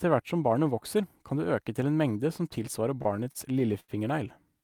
Etter hvert som barnet vokser, kan du øke til en mengde som tilsvarer barnets lillefingernegl.